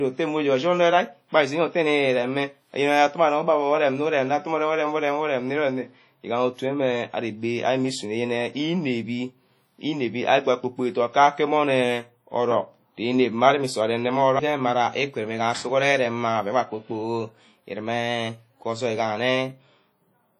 ador atte ashini onor uai gbage iteh ireme atte may obor wor urem na urem nna ateme urem urem uremnni igaha ufu enweh ari gbi sunor yene inebbi, inebbi ari gba idor bah kake emon eh orock inep meh ari su ke emon orock enera uku egaha sughuren uremma ouen nna kpor-kpork ereme ke osoi igaha me